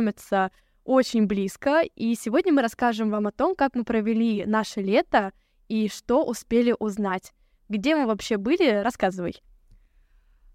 познакомиться очень близко, и сегодня мы расскажем вам о том, как мы провели наше лето и что успели узнать. Где мы вообще были, рассказывай.